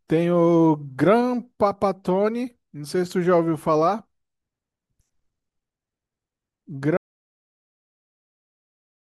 Tem o Gran Papatone, não sei se tu já ouviu falar. Grampa